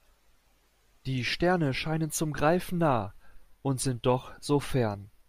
Die Sterne scheinen zum Greifen nah und sind doch so fern.